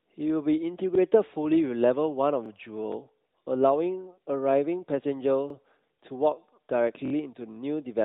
it will be integrated fully with level one of Jewel allowing arriving passenger to walk directly into new